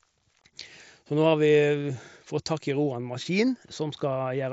Så nå har vi fått tak i Roan Maskin, som skal gjøre